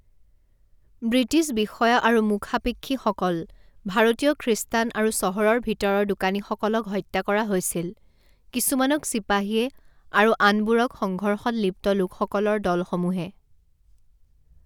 British বিষয়া আৰু মুখাপেক্ষীসকল, ভাৰতীয় খ্ৰীষ্টান আৰু চহৰৰ ভিতৰৰ দোকানীসকলক হত্যা কৰা হৈছিল, কিছুমানক চিপাহীয়ে আৰু আনবোৰক সংঘৰ্ষত লিপ্ত লোকসকলৰ দলসমূহে।